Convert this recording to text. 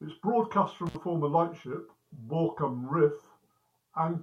It broadcast from a former lightship "Borkum Riff" anchored